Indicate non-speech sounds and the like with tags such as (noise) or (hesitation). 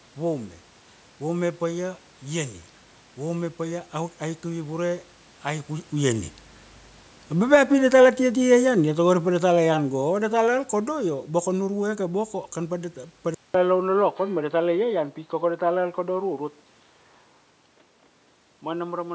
waume. waume pa ia, ian ia, waume pa ia (hesitation) aik u ivure, aik u ian ia. Baba pi datala tia ti iaian iat tago ari pi pa datala ian go datala al kodo io boko nurvueke boko kan ba datal padatala laun lolokon ma datala iaian pi koko datala al kodo rurut. ma nam ra mana